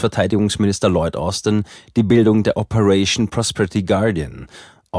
US-Verteidigungsminister Lloyd Austin die Bildung der Operation Prosperity Guardian,